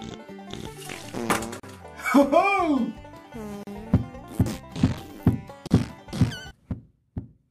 Ho ho!